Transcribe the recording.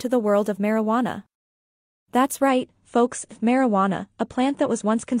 the world of marijuana. That's right, Folks, marijuana, a plant that was once